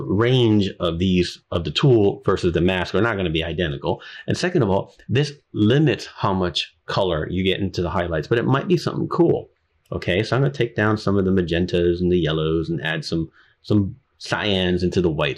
range of these, of the tool versus the mask are not going to be identical. And second of all, this limits how much color you get into the highlights, but it might be something cool. Okay, so I'm going to take down some of the magentas and the yellows and add some, some cyans into the whites.